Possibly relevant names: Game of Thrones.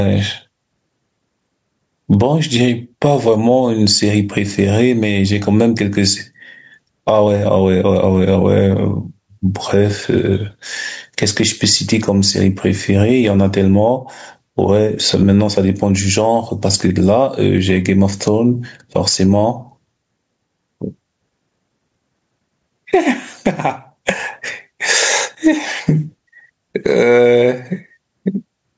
Bon, je dirais pas vraiment une série préférée, mais j'ai quand même quelques, Ah ouais, ah ouais, ah ouais, ah ouais. ah ouais. Euh, Bref, euh, qu'est-ce que je peux citer comme série préférée? Il y en a tellement. Ouais, ça, maintenant ça dépend du genre, parce que là, euh, j'ai Game of Thrones, forcément. Euh,